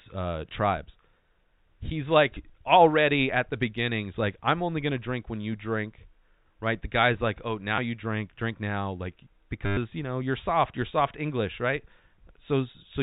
uh, tribes. He's like already at the beginnings, like I'm only gonna drink when you drink, right? The guy's like, oh, now you drink, drink now, like because you know you're soft, you're soft English, right? So so